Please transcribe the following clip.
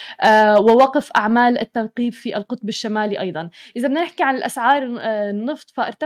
آه، ووقف أعمال التنقيب في القطب الشمالي أيضا إذا بدنا نحكي عن أسعار آه، النفط فارتفع